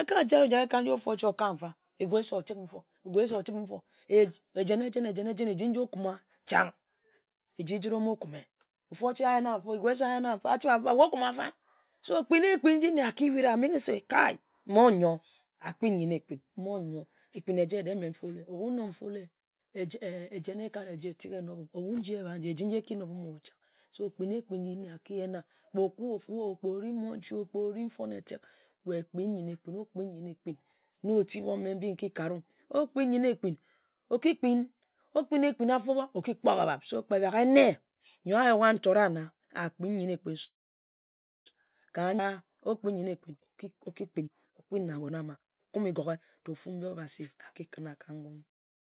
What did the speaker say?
ekat eja emojoi ekat nji ofu ochie aka mfa, egu esi oching nfo, ejen-e jen ejen ejen eji nji okuma chang. Eji jit omokume. Ofu ochie ayenna-mfo, egu esi ayenna-nfa, achib-a beba se we okume fan? So kpin ekpin nji nne akibiri akuk se kai mon-nyor a kpi nyenne-ekpin, mon-nyor de-e mme follow ekpin ekat eji tik enob-mm, obu mme nji ehbat nji tik enob-mmo chang. So kpin ekpin nji nne aki yenna, kpe okue-okue-o, kpe ori monche, kpe ori nfonne etek, we kpin, yenne ekpin na otib omme mbi mme nki kare-un. Okpin nyenne ekpin, oki kpin, okpin ekpin afobha oki kpor babab. So kpe baghe-ne yor ayugha nchora na akpin nyenne ekpin, ka okpin nyenne ekpin okpin na abon ama okumme gog-ge ta ofu oba si akak atabe.